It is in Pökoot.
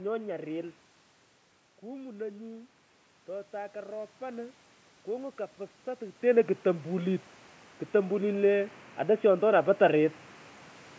nyonyarii kungunoy ngu uuh totay karopan kungun kapisa tokuteno kutompulit ktompulit le adosyontonay po tarit